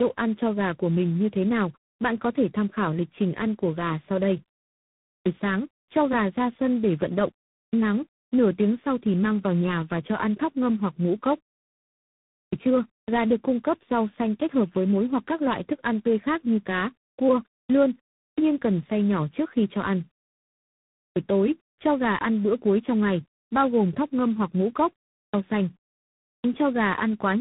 độ ăn cho gà của mình như thế nào, bạn có thể tham khảo lịch trình ăn của gà sau đây. Buổi sáng, cho gà ra sân để vận động, tắm nắng, nửa tiếng sau thì mang vào nhà và cho ăn thóc ngâm hoặc ngũ cốc. Buổi trưa, gà được cung cấp rau xanh kết hợp với muối hoặc các loại thức ăn tươi khác như cá, cua, lươn, nhiên cần xay nhỏ trước khi cho ăn. Buổi tối, cho gà ăn bữa cuối trong ngày, bao gồm thóc ngâm hoặc ngũ cốc, rau xanh tránh cho gà ăn quá